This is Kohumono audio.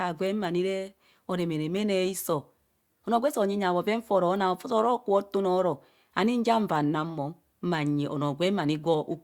gwen ani re aremene mene hiso onoo gwe so nyenyea bhoven foo ro nau soo ro ku bho tun aro ani ja vaa nang bhong ma nyi onoo gwem oni gwo kpa